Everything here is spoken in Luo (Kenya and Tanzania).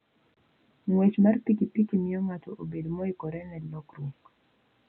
Ng'wech mar pikipiki miyo ng'ato bedo moikore ne lokruok.